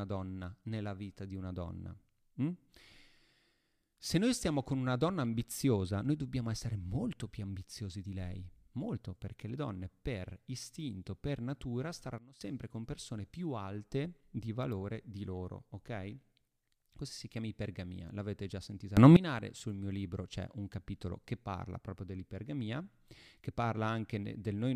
donna nella vita di una donna. Mm? Se noi stiamo con una donna ambiziosa, noi dobbiamo essere molto più ambiziosi di lei, molto, perché le donne per istinto, per natura, staranno sempre con persone più alte di valore di loro, ok? Questa si chiama ipergamia, l'avete già sentita nominare, sul mio libro c'è un capitolo che parla proprio dell'ipergamia, che parla anche del noi,